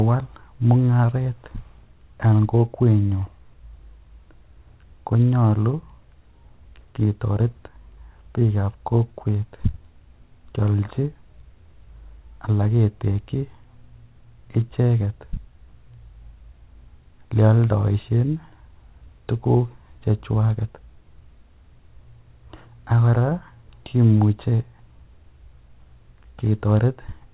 mungaret en kokwenyun konyolu ketoret biikab kokwet kiolchi alaa ketekyi icheket elee oldoishen tukuk chechwaket, ak kora kimuche ketoret